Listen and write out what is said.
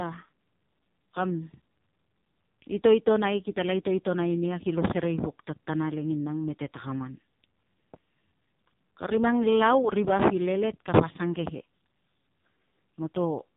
ta kam itoitonai kitala itoitonai nia na kilo serei pok tatana lenginang mete takaman. Kari mang lau ri vap i lelet kapo asuangeke not